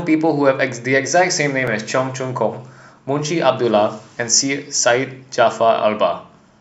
people who have the exact name as Cheong Choong Kong Munshi Abdullah and Syed Jaafar Albar